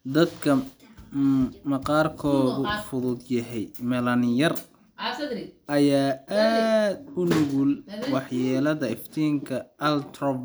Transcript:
Dadka maqaarkoodu fudud yahay (melanin yar) ayaa aad ugu nugul waxyeelada iftiinka UV.